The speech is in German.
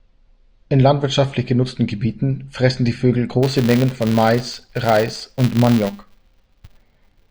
In landwirtschaftlich genutzten Gebieten fressen die Vögel große Mengen von Mais, Reis und Maniok.